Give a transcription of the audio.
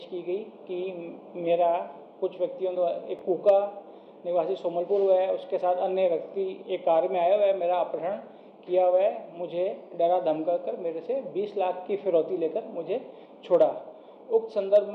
की गई कि मेरा कुछ व्यक्तियों द्वारा एक कुका निवासी सोमलपुर हुआ है उसके साथ अन्य व्यक्ति एक कार में आया हुआ है मेरा अपहरण किया हुआ है मुझे डरा धमका कर मेरे से 20 लाख की फिरौती लेकर मुझे छोड़ा उक्त संदर्भ